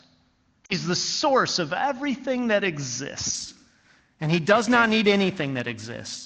He's the source of everything that exists, and He does not need anything that exists.